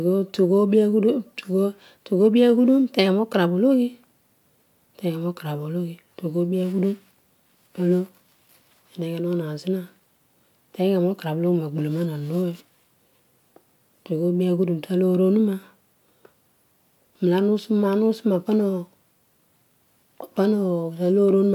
Tugho tughoobi aghuduro dugho tugho bia gbuduro utenyugha rookarabh ologhi utenyugha rookarabh ologhi tughoobia ghuduro roolo ami nadeghe hanogho zina uteng ugha roo karabh ologhiro a gboloman roo mon ooy tugh obi agbudum talookoluroa aroem olo ana usuroa pamo pamo oghool aloorohuroa